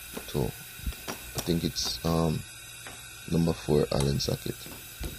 to, I think it's um, number 4 Allen socket.